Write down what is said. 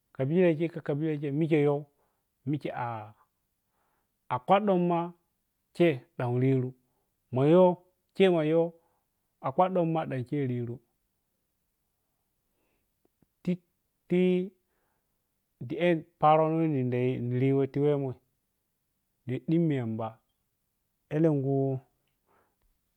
Kabichei ka kabechei miche yow moccho ah abaddo ma chei dan riru maya cheina yow a badiba nei dan chei riru tipi paaro weh mundayi tiiwemo ni dinmi yamba elenken